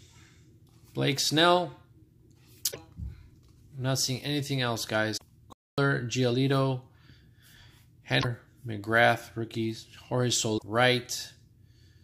Blake Snell, I'm not seeing anything else, guys. Koehler, Giolito, Henniger, McGrath, rookies. Jorge Soler, Wright.